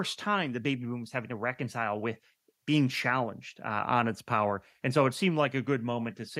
first time, the baby boom is having to reconcile with being challenged uh, on its power. And so it seemed like a good moment to